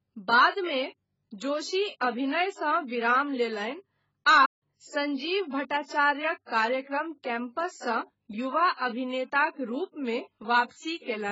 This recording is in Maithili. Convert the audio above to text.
बाद मे, जोशी अभिनयसँ विराम लेलनि आ सञ्जीव भट्टाचार्यक कार्यक्रम कैम्पससँ युवा अभिनेताक रूपमे वापसी